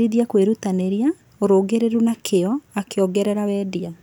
kũirutanĩria, ũrũngiriru na kĩo,'akĩongerera Wandia.